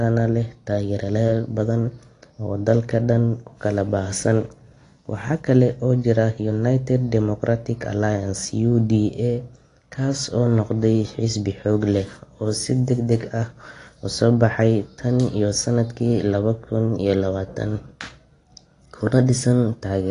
leh taageerayaal badan oo dalka oo dhan ku kala baahsan. Waxaa kale oo jira United Democratic Alliance (UDA), kaas oo noqday xisbi xoog leh oo si degdeg ah u soo baxay tan iyo sanadkii laba kun iyo labaatan, kuna dhisan